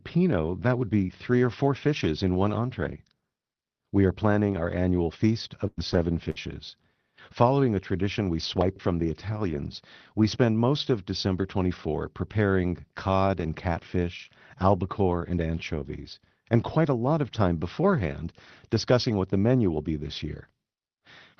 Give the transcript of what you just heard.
cioppino, that would be three or four fishes in one entree. We are planning our annual feast of the seven fishes. Following a tradition we swipe from the Italians, we spend most of December 24 preparing cod and catfish, albacore and anchovies, and quite a lot of time beforehand discussing what the menu will be this year.